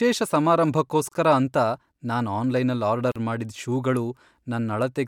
ವಿಶೇಷ ಸಮಾರಂಭಕ್ಕೋಸ್ಕರ ಅಂತ ನಾನ್ ಆನ್ಲೈನಲ್ ಆರ್ಡರ್ ಮಾಡಿದ್ ಷೂಗಳು ನನ್ ಅಳತೆಗ್